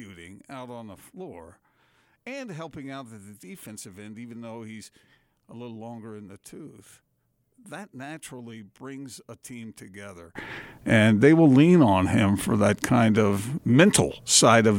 out on the floor, and helping out at the defensive end, even though he's a little longer in the tooth, that naturally brings a team together. And they will lean on him for that kind of mental side of